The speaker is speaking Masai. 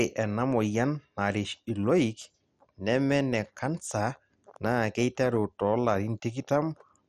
ena moyian narish iloik neme ene kansa naa keiteru too larin tikitam